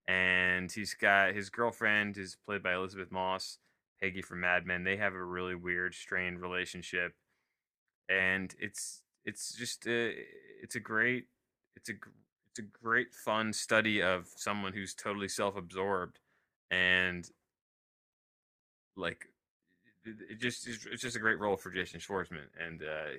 and he's got his girlfriend is played by Elisabeth Moss, Peggy from Mad Men. They have a really weird, strained relationship, and it's it's just a, uh, it's a great it's a it's a great fun study of someone who's totally self-absorbed and like it just it's just a great role for Jason Schwartzman and uh,